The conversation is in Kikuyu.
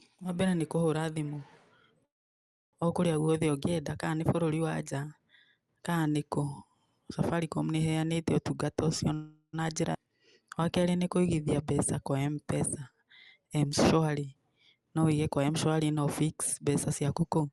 Wa mbere nĩ kũhũra thimũ o karĩa gũothe ũngĩenda, kana nĩ bũrũri wa nja, ka nĩkũ, Safaricom nĩ ĩheanĩte ũtungata ũcio na njĩra Wa kerĩ nĩ kũigithia mbeca kwa MPESA, M-Shwari. No wũige kwa M-Shwari na ũ fix mbeca ciaku kũu,